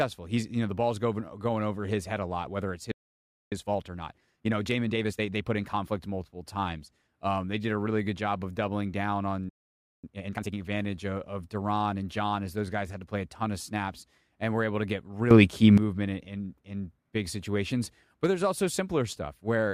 successful. He's, you know, the ball's going going over his head a lot, whether it's his fault or not. You know, Jamin Davis, they they put in conflict multiple times. Um, they did a really good job of doubling down on and, kind of taking advantage of, of, Duran and John as those guys had to play a ton of snaps and were able to get really key movement in, in, in big situations. But there's also simpler stuff where